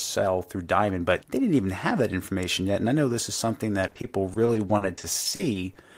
sell through Diamond, but they didn't even have that information yet. And I know this is something that people really wanted to see.